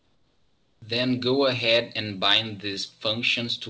Then go ahead and bind these functions to